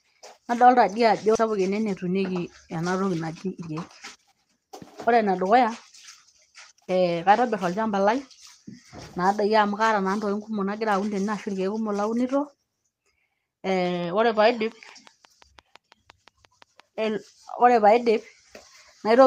nadolta diii ajo sapuk ene netunieki enatoki naji irkeek ore enedukuya kaitobirrr olchamba lai naa doi amu kaata naa ntokitin kumok nagira aun tene ashu irkeek kumok launito eh ore paidip el ore paidip naitoki